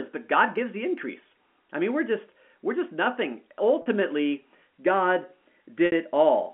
but God gives the increase. I mean, we're just, we're just nothing. Ultimately, God did it all.